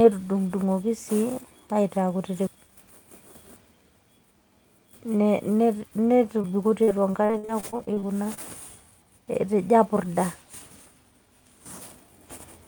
sii aitaa kutitikutiti, netobiko tiatua enkare neeku ikuna etejo apurda.